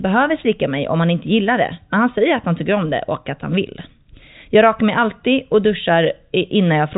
behöver slicka mig om han inte gillar det, men han säger att han tycker om det och att han vill. Jag rakar mig alltid och duschar innan jag